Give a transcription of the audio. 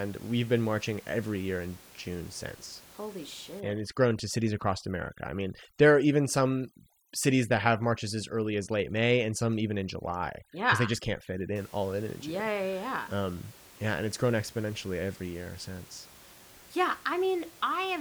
we've been marching every year in June since. Holy shit! And it's grown to cities across America. I mean, there are even some cities that have marches as early as late May, and some even in July. Yeah, because they just can't fit it in all in in June. Yeah, yeah, yeah. Um, yeah, and it's grown exponentially every year since. Yeah, I mean, I have